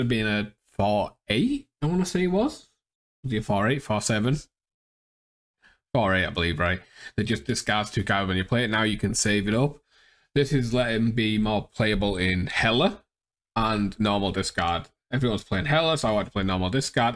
of being a 4 8, I want to say it was. Was it a 4 8, 4 7? 4 8, I believe, right? That just discards two cards when you play it. Now you can save it up. This is letting be more playable in Hella and normal discard Everyone's playing Hellas. I like to play normal discard,